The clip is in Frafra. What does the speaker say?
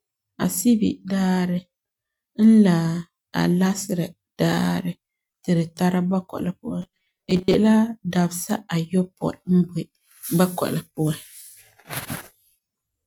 ,Asibi daarɛ n la Alaserɛ daarɛ ti fu tara bakɔi la puan la de la dabesa ayopɔi n boi bakɔi la puan.